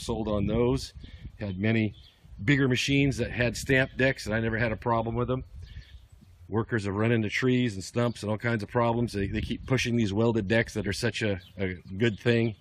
sold on those had many bigger machines that had stamp decks and I never had a problem with them. Workers have run into trees and stumps and all kinds of problems. They, they keep pushing these welded decks that are such a, a good thing.